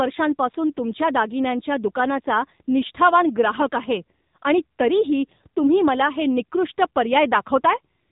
वर्षांपासून तुमच्या दागिन्यांच्या दुकानाचा निष्ठावान ग्राहक आहे आणि तरीही तुम्ही मला हे निकृष्ट पर्याय दाखवताय?